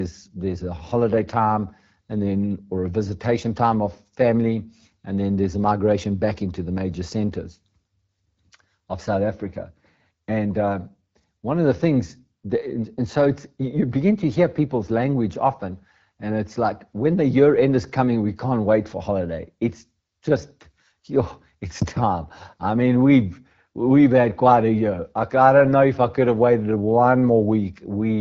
there's there's a holiday time, and then or a visitation time of family, and then there's a migration back into the major centers of South Africa, and uh, one of the things, that, and so it's, you begin to hear people's language often, and it's like when the year end is coming, we can't wait for holiday. It's just, yo, it's time. I mean, we've we've had quite a year. I, I don't know if I could have waited one more week. We,